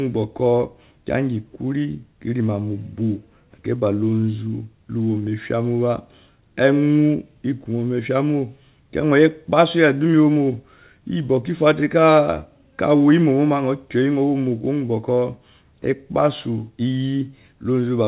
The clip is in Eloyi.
kiya ngi juri kirema mo bu akai ba lonzu luwo nyo mo efiamobo ehing eku nyo mo efia móbá ekpasu iyeduma iwomo ye bokur ifa teikal woiye momo akai nyo kouiye nyo womo kowomgyo boko ekpasu iye ionzuba